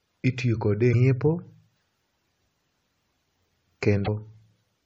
Itiyo kode ng'iepo, kendo